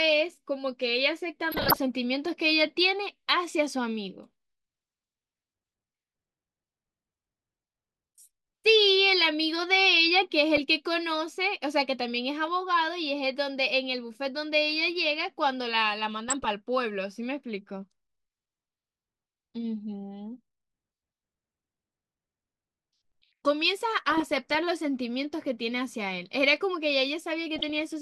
es como que ella aceptando los sentimientos que ella tiene hacia su amigo. Sí, el amigo de ella, que es el que conoce, o sea, que también es abogado y es el donde, en el buffet donde ella llega cuando la, la mandan para el pueblo, ¿sí me explico? Ujú. Comienza a aceptar los sentimientos que tiene hacia él. Era como que ya ella sabía que tenía esos